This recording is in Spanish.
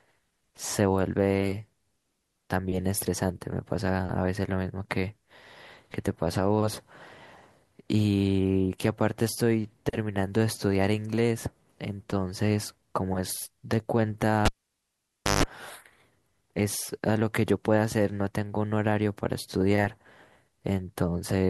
se vuelve también estresante. Me pasa a veces lo mismo que, que te pasa a vos y que aparte estoy terminando de estudiar inglés, entonces como es de cuenta es a lo que yo pueda hacer, no tengo un horario para estudiar, entonces